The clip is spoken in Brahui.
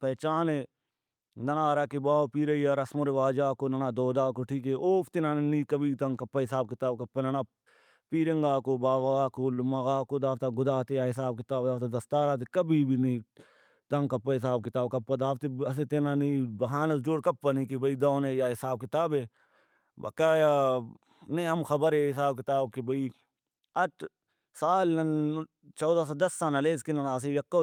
پہچانے ننا ہراکہ باوہ پیرئی آ رسم ؤ رواجاکو ننا دوداکو ٹھیکے اوفتے نن نی تنگ کپہ حساب کتاب کپہ ننا پیرنگاکو باوہ غاکو لمہ غاکو دافتا گُداتیا حساب کتاب دافتا دستاراتے کبھی بھی نی تنگ کپہ حساب کتاب کپہ دافتے اسہ تینا بہانہ ئس جوڑ کپہ نی کہ بھئی دہنے یا حساب کتابے بقایا نے ہم خبرے حساب کتاب کہ بھئی اٹ سال نن 1410آن ہلیس کہ ننا اسہ یکہ او